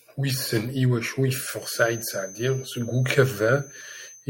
Wissen iwacu yeffeɣ Ssaɛid Seɛdi seg ukabar